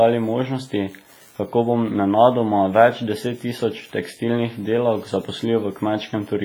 iskali možnosti, kako bomo nenadoma več deset tisoč tekstilnih delavk zaposlili v kmečkem